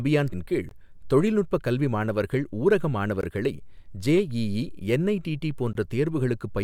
அபியான் கீழ் தொழில்நுட்ப கல்வி மாணவர்கள், ஊரக மாணவர்களை ஜெஈஈ, என்ஐடிடி போன்ற தேர்வுகளுக்குப்